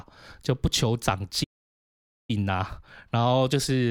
就不求长进呐，然后就是